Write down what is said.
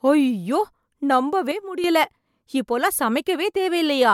அய்யோ ! நம்பவே முடியல. இப்போலாம் சமைக்கவே தேவையில்லயா